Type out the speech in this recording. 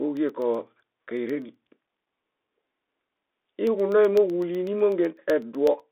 Kóġuġie koo káireni. Íi kunoi móġulinimongen eduo.